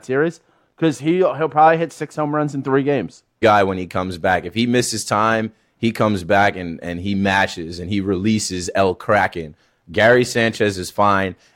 series, because he he'll probably hit six home runs in three games. guy when he comes back. If he misses time, he comes back and and he mashes and he releases El Kraken. Gary Sanchez is fine,